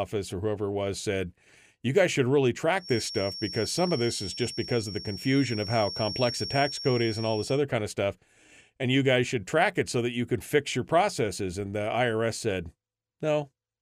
office or whoever it was said you guys should really track this stuff because some of this is just because of the confusion of how complex the tax code is and all this other kind of stuff. And you guys should track it so that you can fix your processes. And the IRS said, no,